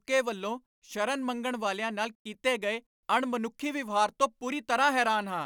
ਵੱਲੋਂ ਸ਼ਰਨ ਮੰਗਣ ਵਾਲਿਆਂ ਨਾਲ ਕੀਤੇ ਗਏ ਅਣਮਨੁੱਖੀ ਵਿਵਹਾਰ ਤੋਂ ਪੂਰੀ ਤਰ੍ਹਾਂ ਹੈਰਾਨ ਹਾਂ।